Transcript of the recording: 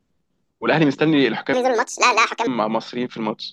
والاهلي مستني الحكام ينزلوا الماتش لا لا حكام مصريين في الماتش